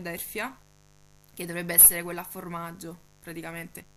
Philadelphia. che dovrebbe essere quella a formaggio, praticamente.